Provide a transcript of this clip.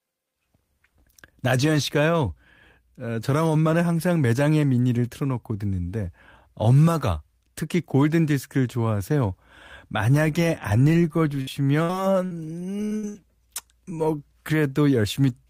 나지현 씨가요. 저랑 엄마는 항상 매장의 미니를 틀어놓고 듣는데 엄마가 특히 골든 디스크를 좋아하세요. 만약에 안 읽어주시면 뭐 그래도 열심히